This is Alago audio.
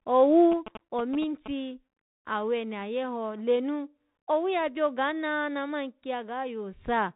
owu ominti awene ayeho lenu. Owu ya byoga ananaman kyiya ga yosa,